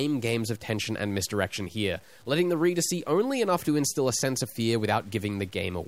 games of tension and misdirection here, letting the reader see only enough to instill a sense of fear without giving the game